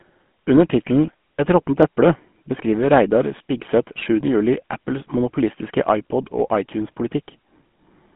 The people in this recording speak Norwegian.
Under tittelen "Et råttent eple" beskriver Reidar Spigseth 7. juli Apples monopolistiske iPod- og iTunes-politikk.